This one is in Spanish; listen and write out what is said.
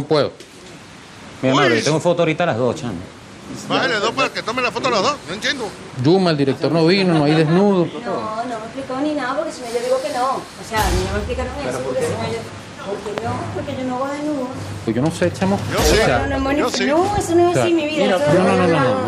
puedo. Mira, madre, yo tengo foto ahorita a las dos, chan. Bájale dos para que tome la foto a las dos. No entiendo. Yuma, el director no vino, no hay desnudo. No, no me explicó ni nada porque si no yo digo que no. O sea, ni no me explicaron eso porque si no yo... Porque no, porque yo no hago desnudo. Pues yo no sé, chamo. Yo sí. no, no, no, no, eso no es así mi vida. no, no, no, no,